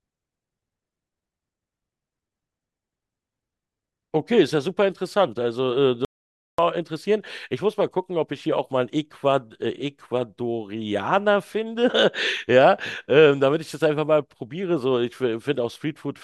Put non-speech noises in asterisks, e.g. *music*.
Okay, ist ja super interessant. Also, äh, das mal interessieren. Ich muss mal gucken, ob ich hier auch mal einen Ecuad äh, Ecuadorianer finde. *laughs* Ja, ähm, damit ich das einfach mal probiere. So, ich f- finde auch Streetfood-Festivals